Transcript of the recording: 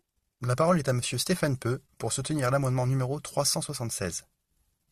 La parole est à Monsieur Stéphane Peu, pour soutenir l’amendement numéro trois cent soixante-seize.